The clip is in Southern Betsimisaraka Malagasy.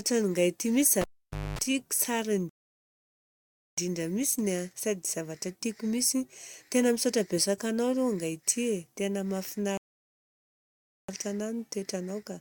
fantatran'ingaity mintsy tiako tsara indrindra mintsiny a, sady zavatra tiako mintsiny, tena misaotra betsaka anao arô angaity e. Tena mahafinaritra anahy ny toetra anao ka!